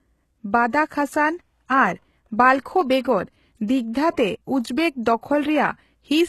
Badakhshan ᱟᱨ Balkh ᱵᱮᱜᱚᱨ ᱫᱤᱜᱫᱷᱟᱹ ᱛᱮ ᱩᱡᱵᱮᱠ ᱫᱚᱠᱷᱚᱞ ᱨᱮᱭᱟᱜ ᱦᱤᱸᱥ